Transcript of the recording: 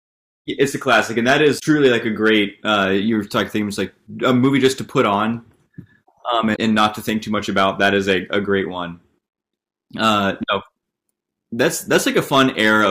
It's a classic, and that is truly like a great. Uh, you were talking things like a movie just to put on, um, and not to think too much about. That is a, a great one. Uh, no, that's that's like a fun era